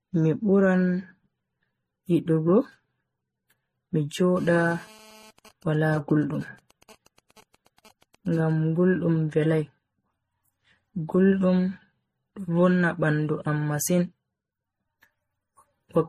Mi buran yidugo mi joda wala guldum, ngam guldum velai. guldum do vonna bandu am masin,